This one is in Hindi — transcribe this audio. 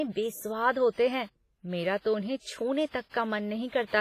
बेस्वाद होते हैं, मेरा तो उन्हें छूने तक का मन नहीं करता